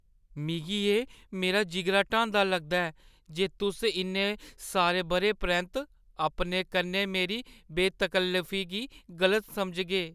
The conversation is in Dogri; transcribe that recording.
मिगी एह् मेरा जिगरा ढांदा लगदा ऐ जे तुस इन्ने सारे बʼरें परैंत्त अपने कन्नै मेरी बेतकल्लफी गी गलत समझगे।